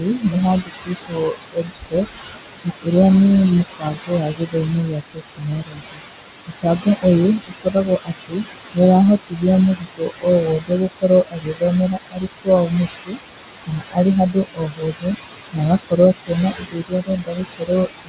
rĩũ nĩhandĩkĩtwo Edtech , na ũrĩa nĩ mũbango wa gĩthomo gĩa tekinorojĩ. Mũbango ũyũ ũkoragwo atĩ, niũrahotithia mũrũtwo owothe gũkorwo agĩthomera arĩ kwao mũciĩ, kana arĩ handũ ohothe na agakorwo akĩona indo irĩa arenda gũkorwo